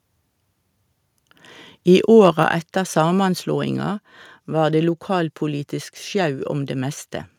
I åra etter samanslåinga var det lokalpolitisk sjau om det meste.